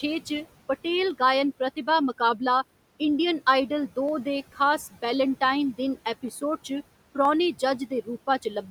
छे च, पटेल गायन प्रतिभा मकाबला इंडियन आइडल दो दे खास वेलेंटाइन दिन एपिसोड च परौह्‌‌‌ने जज दे रूपा च